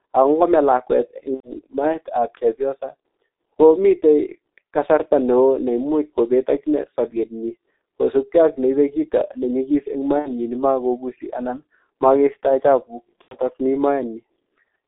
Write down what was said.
Ak ngokome lakwet eng moet ap chepyosa, komitei kasarta neoo neimuch kobet akine sabet nyii. Kosubkei ak neibe kito ne nyikis en moet nyii nemakobusi anan makeistoi chapuk chotok mii moet nyi.